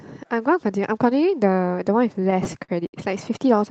I'm gonna continue I'm continuing the the one with less credit like fifty dollars